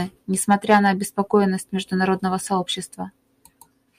несмотря на обеспокоенность международного сообщества.